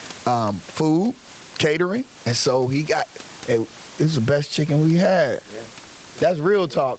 um, food, catering. And so he got it, it was the best chicken we had. That's real talk.